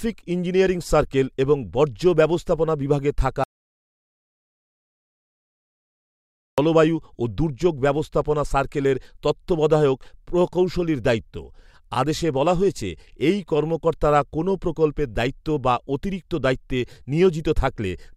Engineering circle এবং বর্জ্য ব্যবস্থাপনা বিভাগে থাকা জলবায়ু ও দুর্যোগ ব্যবস্থাপনা সার্কেলের তত্ত্বাবধায়ক প্রকৌশলীর দায়িত্ব। আদেশে বলা হয়েছে, এই কর্মকর্তারা কোনো প্রকল্পের দায়িত্ব বা অতিরিক্ত দায়িত্বে নিয়োজিত থাকলে